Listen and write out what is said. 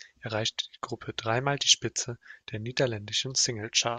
erreichte die Gruppe dreimal die Spitze der niederländischen Singlecharts.